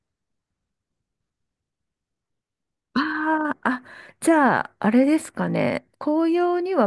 あああ、じゃあ、あれですかね。紅葉には